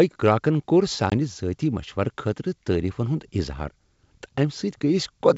أکۍ گراكن كوٚر سانہِ ذٲتی مشورٕ خٲطرٕ تعریفن ہُند اظہار تہٕ امہِ سۭتۍ گٔیۍ ٲسۍ